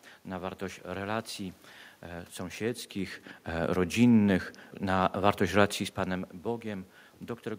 na wartość relacji e, sąsiedzkich, e, rodzinnych, na wartość relacji z Panem Bogiem, do którego